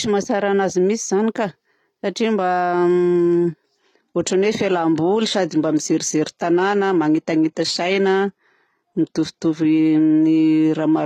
mahatsara anazy mitsy zany ka! Satria mba ohatran'ny hoe fialamboly sady mba mijery tanàna manitanita-tsaina mitovitovy amin'ny raha